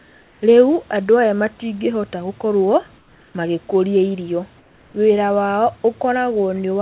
Rĩu, andũ aya matingĩhota gũkorwo magĩkũria irio. Wĩra wao ũkoragwo